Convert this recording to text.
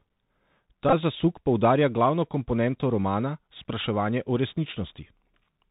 Ta zasuk poudarja glavno komponento romana, spraševanje o resničnosti.